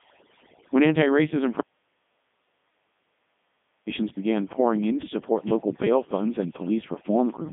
When anti racism donations began pouring in to support local bail funds and police reform groups.